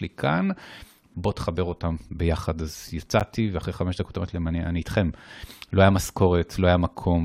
לי כאן, בוא תחבר אותם ביחד. אז יצאתי, ואחרי חמש דקות אמרתי להם, אני, אני איתכם. לא היה משכורת, לא היה מקום,